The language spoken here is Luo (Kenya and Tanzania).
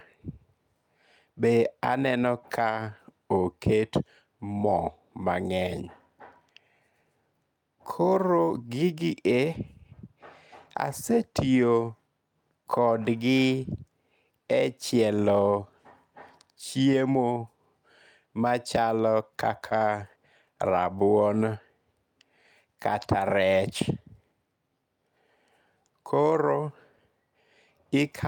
be aneno ka oket mo mange'ny, koro gigie asetiyo kodgi e chielo chiemo machalo kaka rabuon kata rech, koro ikawo